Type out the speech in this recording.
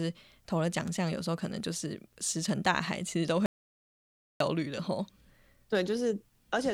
是投了奖项，有时候可能就是石沉大海，其实都会焦虑的吼。对，就是而且